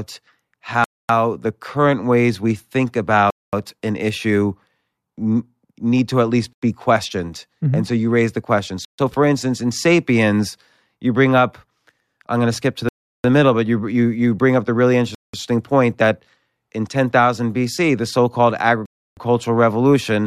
how the current ways we think about an issue need to at least be questioned. Mm-hmm. And so you raise the question. So, for instance, in Sapiens, you bring up, I'm going to skip to the middle, but you, you, you bring up the really interesting point that in 10,000 BC, the so called agricultural revolution,